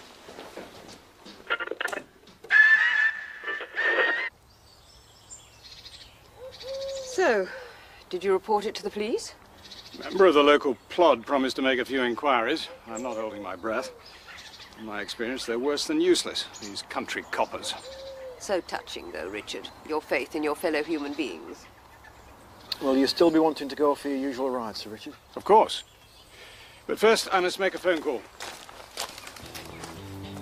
So, did you report it to the police? A member of the local plod promised to make a few inquiries. I'm not holding my breath. In my experience, they're worse than useless, these country coppers. So touching, though, Richard, your faith in your fellow human beings. Will you still be wanting to go for your usual ride, Sir Richard? Of course. But first, I must make a phone call.